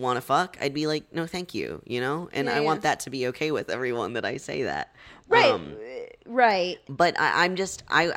want to fuck?" I'd be like, "No, thank you," you know. And yeah, I yeah. want that to be okay with everyone that I say that. Right. Um, Right. But I, am just I,